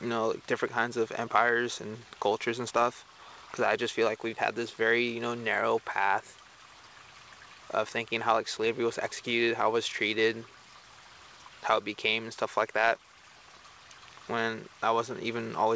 you know like, different kinds of empires and cultures and stuff because i just feel like we've had this very you know narrow path of thinking how like slavery was executed how it was treated how it became and stuff like that when that wasn't even always